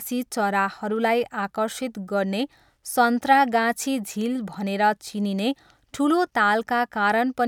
चराहरूलाई आकर्षित गर्ने सन्त्रागाछी झिल भनेर चिनिने ठुलो तालका कारण